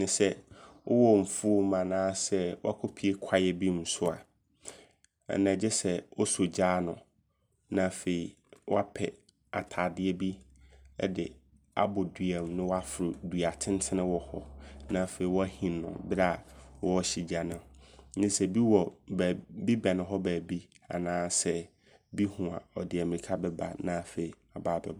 sɛ wowɔ mfuom anaasɛ wakɔpie kwaeɛ bi mu nso a, ɛnneɛ gyesɛ wosɔ gya ano. Na afei wapɛ ataadeɛ bi ɛde abɔ dua mu. Ne waforo dua tenntene a wɔ hɔ. Na afei wahim no berɛ a wɔɔhyɛ gya no. Ne sɛ bi wɔ ba bɛne hɔ baabi anaasɛ bi hu a ɔde ammirika bɛba na afei aba